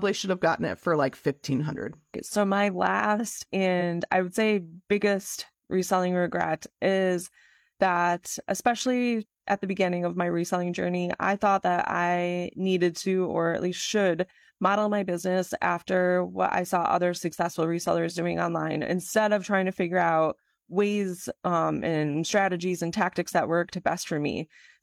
should have gotten it for like 1500 so my last and i would say biggest reselling regret is that especially at the beginning of my reselling journey i thought that i needed to or at least should model my business after what i saw other successful resellers doing online instead of trying to figure out ways um, and strategies and tactics that worked best for me.